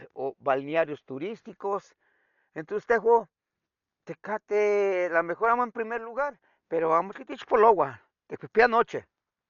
balnearios turísticos etos teguan ticateh a lomejor amo en primer lugar, pero amotlen techpoloua, ticpihpyah nocheh